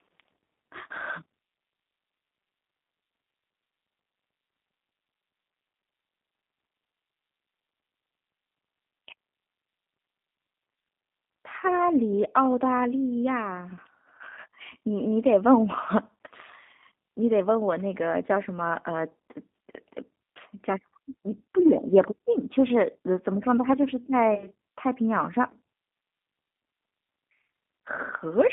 它离澳大利亚，你你得问我，你得问我那个叫什么呃，叫什么你不远也不近，就是呃怎么说呢？它就是在太平洋上。核